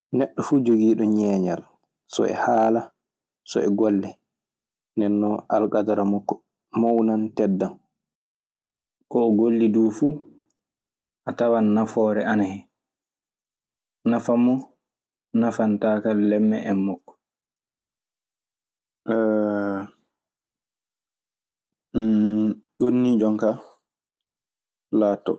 Neɗo fu jogiɗo ŋeŋal so e yala, so e golle ndenon alkadara mako mawna tedam. Ko ol golli duu fuu, a tawan nafoore ana hen. Nafanmo, nafan taakallemme en makko. ɗum ni jooni ka laatoto.